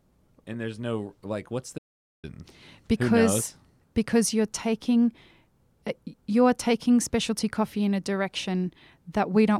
And there's no like what's the reason? Because because you're taking uh, you're taking specialty coffee in a direction that we don't